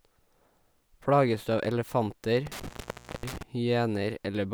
Plages du av elefanter , hyener eller